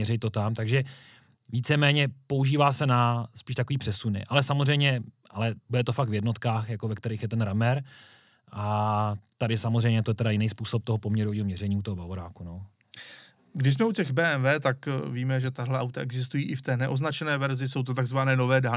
měří to tam, takže víceméně používá se na spíš takový přesuny. Ale samozřejmě, ale bude to fakt v jednotkách, jako ve kterých je ten ramer, a tady samozřejmě to je teda jiný způsob toho poměrového měření u toho bavoráku. No. Když jsme u těch BMW, tak eh, víme, že tahle auta existují i v té neoznačené verzi, jsou to takzvané nové